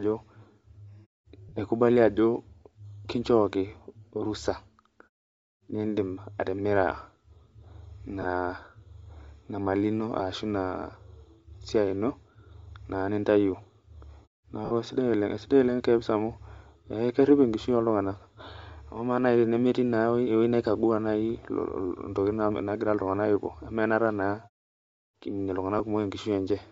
ajo eikubali ajo kinchooki orusa lindim atimira ina mali ino ashu ina siai ino naa nintayio neeku keisidai oleng ,neeku keisidai oleng amu kerip enkishui oltunganak .paa ama naa tenemetii eweji neikagua ntokiting naagira ltunganak aiko pee eme naata naa eiminie ltunganak kumok enkishui enje.